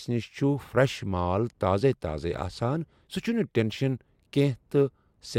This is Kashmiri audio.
نِش چھُ فرٛٮ۪ش مال تازَے تازَے آسَان سُہ چھِنہٕ ٹینشَن کینٛہہ تہٕ